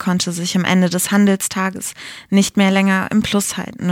konnte sich am Ende des Handelstages nicht mehr länger im Plus halten und